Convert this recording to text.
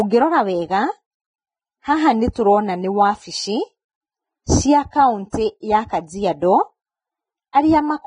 Ũngĩrora wega haha nĩtũrona nĩ wabici cia kauntĩ ya Kajiado arĩa